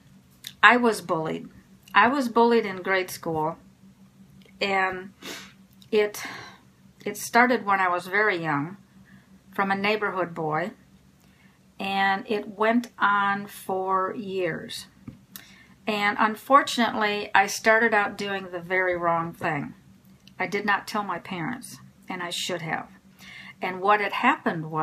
I was bullied. I was bullied in grade school, and it it started when I was very young from a neighborhood boy, and it went on for years. And unfortunately, I started out doing the very wrong thing. I did not tell my parents, and I should have. And what had happened